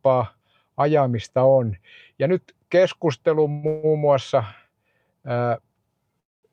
ajamista on. Ja nyt keskustelu muun muassa ää,